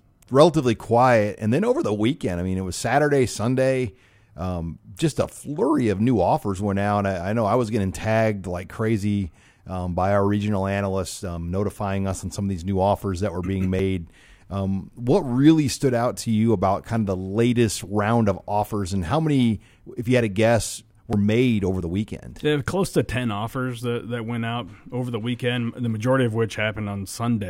relatively quiet, and then over the weekend, I mean, it was Saturday, Sunday. Um, just a flurry of new offers went out. I, I know I was getting tagged like crazy um, by our regional analysts, um, notifying us on some of these new offers that were being made. Um, what really stood out to you about kind of the latest round of offers and how many, if you had a guess, were made over the weekend? Yeah, close to 10 offers that, that went out over the weekend, the majority of which happened on Sunday.